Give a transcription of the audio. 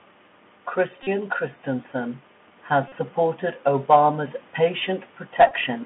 Christian-Christensen has supported Obama's Patient Protection